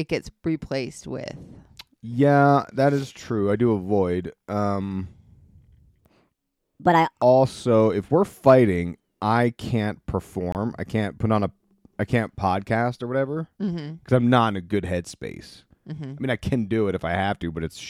gets replaced with. Yeah, that is true. I do avoid. Um, but I also, if we're fighting, I can't perform. I can't put on a, I can't podcast or whatever mm-hmm. because mm-hmm. I'm not in a good headspace. Mm-hmm. I mean, I can do it if I have to, but it's